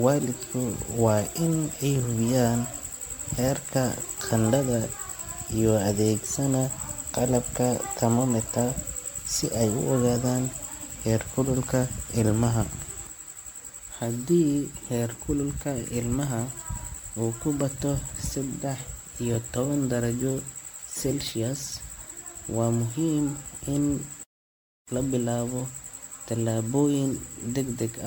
waalidka waa in ay hubiyaan heerka qandhada iyagoo adeegsanaya qalabka thermometer si ay u ogaadaan heerkulka ilmaha. Haddii heerkulka ilmaha uu ka bato saddex iyo toban darajo Celsius, waa muhiim in la bilaabo talaabooyin degdeg